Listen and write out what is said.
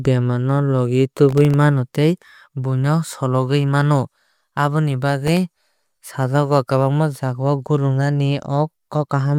bemar no logi tubui mano tei buino no sologwui mano. Amoni bagwui sajago je kwbangma jagao gurukmani o kaham